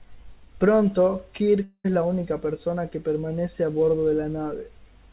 Pronto, Kirk la única persona que permanece a bordo de la nave.